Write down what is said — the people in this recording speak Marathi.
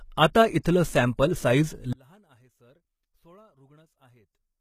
आता इथलं सँपल साईझ लहान आहे सर, सोळा रूग्णच आहेत.